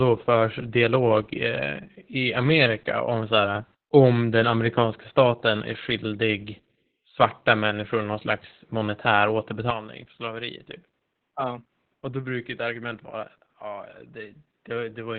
då förs dialog eh, i Amerika om så här, om den amerikanska staten är skyldig svarta människor någon slags monetär återbetalning för slaveri typ. Ja. Och då brukar ett argument vara ja, det, det, det var ju